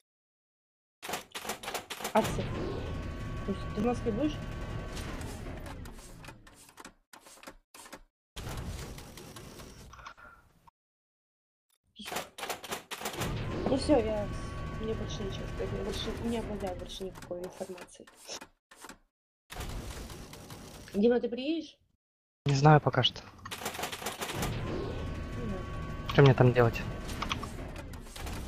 Аксель. Ты в Москве будешь? Ну все, я мне больше ничего сказать, мне больше не обладаю больше никакой информации. Дима, ты приедешь? Не знаю пока что. Нет. Что мне там делать?